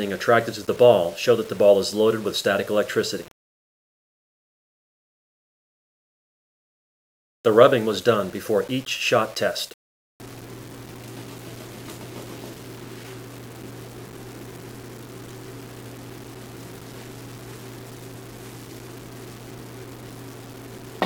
attracted to the ball show that the ball is loaded with static electricity. The rubbing was done before each shot test.